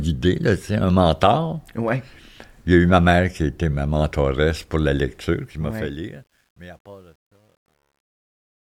guidé, c'est un mentor, ouais. Il y a eu ma mère qui était ma mentoresse pour la lecture, qui m'a fait lire. Mais à part de ça, euh,